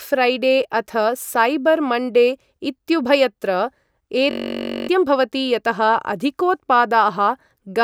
Friday अथ cyber Monday इत्युभयत्र एतत् सत्यं भवति यतः अधिकोत्पादाः